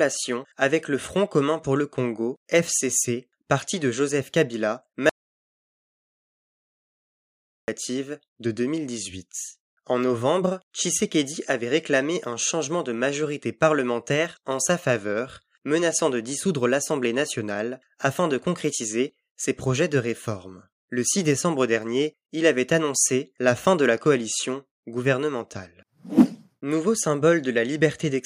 relation avec le Front commun pour le Congo, FCC, parti de Joseph Kabila, législatives de 2018. En novembre, Tshisekedi avait réclamé un changement de majorité parlementaire en sa faveur, menaçant de dissoudre l'Assemblée nationale afin de concrétiser ses projets de réforme. Le 6 décembre dernier, il avait annoncé la fin de la coalition gouvernementale. Nouveau symbole de la liberté